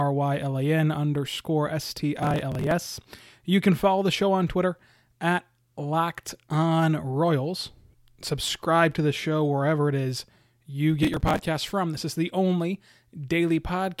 R Y L A N underscore S T I L A S. You can follow the show on Twitter at Locked On Royals. Subscribe to the show wherever it is you get your podcast from. This is the only daily podcast